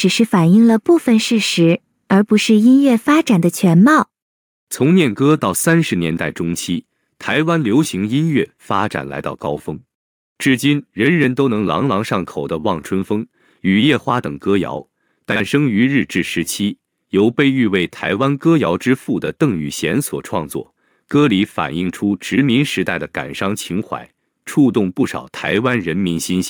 只是反映了部分事实，而不是音乐发展的全貌。从念歌到三十年代中期，台湾流行音乐发展来到高峰，至今人人都能朗朗上口的《望春风》《雨夜花》等歌谣。诞生于日治时期。由被誉为台湾歌谣之父的邓雨贤所创作，歌里反映出殖民时代的感伤情怀，触动不少台湾人民心